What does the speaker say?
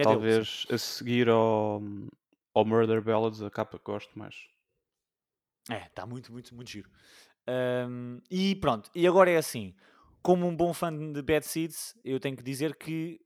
talvez a seguir ao, ao Murder Ballads, a capa que gosto mais. É, está muito, muito, muito giro. Um, e pronto, e agora é assim. Como um bom fã de Bad Seeds, eu tenho que dizer que,